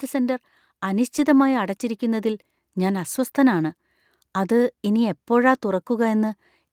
centre അനിശ്ചിതമായി അടച്ചിരിക്കുന്നതിൽ ഞാൻ അസ്വസ്ഥനാണ്, അത് ഇനി എപ്പോഴാ തുറക്കുക എന്ന്